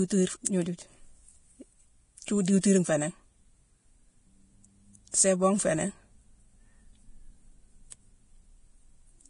duwutiir-gnoju, thiuwu duwutiir nféé nangh, séébon nféé nangh,